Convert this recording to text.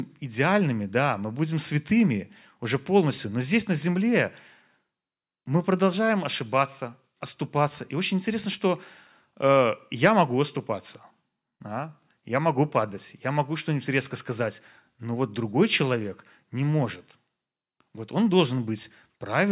идеальными, да, мы будем святыми уже полностью, но здесь на земле мы продолжаем ошибаться, оступаться. И очень интересно, что э, я могу оступаться, да? я могу падать, я могу что-нибудь резко сказать, но вот другой человек не может. Вот он должен быть праведным,